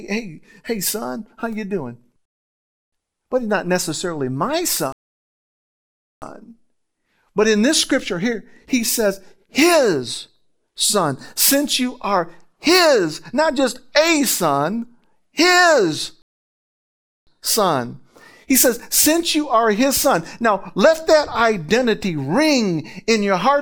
hey, hey, son. How you doing? But he's not necessarily my son. But in this scripture here, he says his son. Since you are his, not just a son, his son. He says, Since you are his son. Now, let that identity ring in your heart